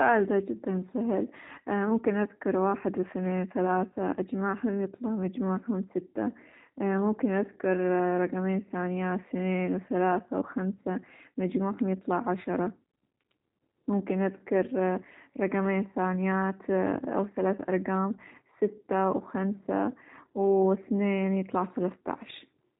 السؤال ذا جدًا سهل ممكن أذكر واحد، وإثنين، وثلاثة اجمعهم يطلع مجموعهم ستة، ممكن أذكر رقمين ثانيات إثنين، وثلاثة، وخمسة مجموعهم يطلع عشرة، ممكن أذكر رقمين ثانيات أو ثلاث أرقام ستة، وخمسة، وإثنين يطلع ثلاثة عشر.